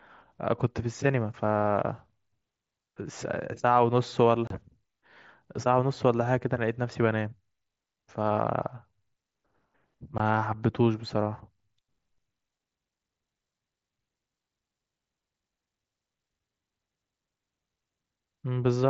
آه، كنت في السينما ف سا- ساعه ونص ولا ساعه ونص ولا حاجه كده أنا لقيت نفسي بنام ف ما حبيتهوش بصراحه مم،